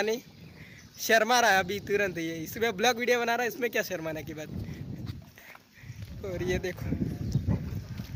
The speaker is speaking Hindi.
नहीं शर्मा रहा है अभी तुरंत ये इसमें ब्लॉग वीडियो बना रहा है इसमें क्या शर्माने की बात और ये देखो